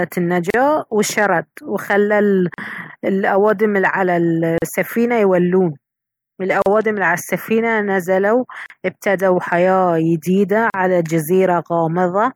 النجاة وشرد وخلى الأوادم الي على السفينة يولون الأوادم الي على السفينة نزلوا ابتدوا حياة يديدة على جزيرة غامضة